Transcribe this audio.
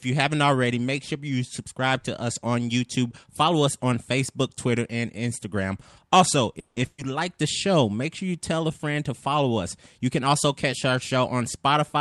you haven't already, make sure you subscribe to us on YouTube, follow us on Facebook, Twitter, and Instagram. Also, if you like the show, make sure you tell a friend to follow us. You can also catch our show on Spotify,